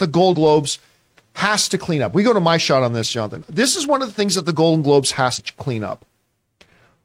the Golden Globes has to clean up. We go to my shot on this, Jonathan. This is one of the things that the Golden Globes has clean up.